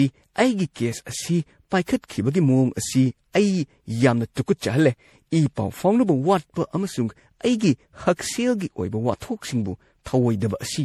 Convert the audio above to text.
ꯑꯩꯒꯤ ꯀꯦꯁ ꯑꯁꯤ ꯄꯥꯏꯈꯠꯈꯤꯕꯒꯤ ꯃꯑꯣꯡ ꯑꯁꯤꯅ ꯑꯩ ꯌꯥꯝꯅ ꯇꯨꯀꯠꯆꯍꯜꯂꯦ꯫ ꯏ-ꯄꯥꯎ ꯐꯥꯎꯅꯕ ꯋꯥꯠꯄ ꯑꯃꯁꯨꯡ ꯑꯩꯒꯤ ꯍꯛꯁꯦꯜꯒꯤ ꯑꯣꯏꯕ ꯋꯥꯊꯣꯛꯁꯤꯡꯕꯨ ꯊꯑꯣꯏꯗꯕ ꯑꯁꯤ